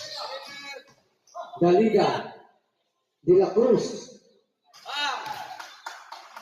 Dalida De La Cruz.